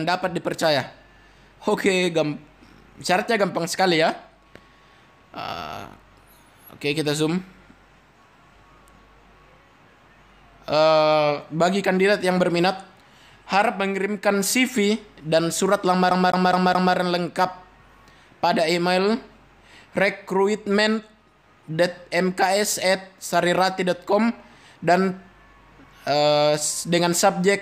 dapat dipercaya oke okay, gamp syaratnya gampang sekali ya uh, oke okay, kita zoom uh, bagi kandidat yang berminat harap mengirimkan CV dan surat lamaran lengkap pada email recruitment mks@sarirati.com dan uh, dengan subjek